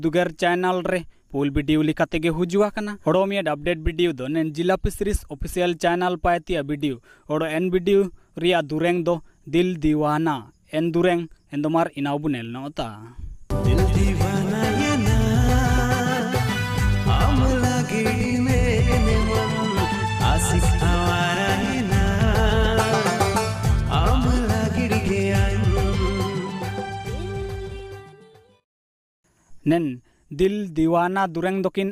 दुदुगर channel रे पुल video लिखाते हजूँ हड़ोमियड अपडेट वीडियो दो नेन जिला फिशरीज ऑफिशियल चैनल पायतिया वीडियो और एन वीडियो रिया दुरेंग दो दिल दीवाना एन दुरेंग एन दोमार इनाबु नेल नोता दिल दीवाना ये ना आमला गिड़ी में ने मन आसिक आवारा ये ना आमला गिड़ी के आयु नन दिल दीवाना ᱫᱩᱨᱟᱹᱝ ᱫᱚᱠᱤᱱ